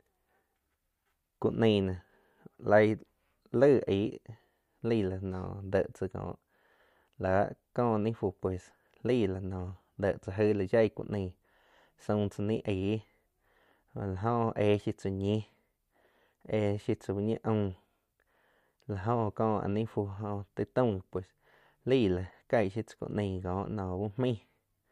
Ku neii noh laig laih aig laíh láh noh dhé tsá láh kó ní fu pues laig la no dhé tzá aigh la yaig ku neii saum tzá ni aig jo la óh éh shiu tsá ñi, éh shiu tzá uh ñii aum la jó có a ni fu, taig taum gi pues lai la kaig shiu tzá ku neii có uh maig,